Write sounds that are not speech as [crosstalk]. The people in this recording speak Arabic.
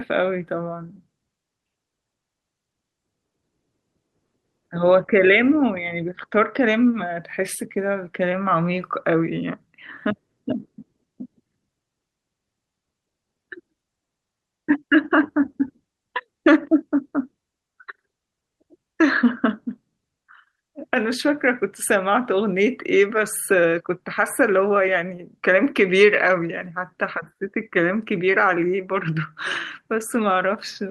قوي طبعا هو كلامه يعني بيختار كلام آه، تحس كده الكلام عميق قوي يعني. انا مش فاكره كنت سمعت اغنيه ايه بس آه، كنت حاسه اللي هو يعني كلام كبير قوي يعني حتى حسيت الكلام كبير عليه برضه [laughs] بس ما اعرفش